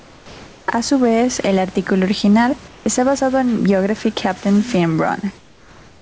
A su vez, el artículo original está basado en "Biography: Captain Finn Ronne.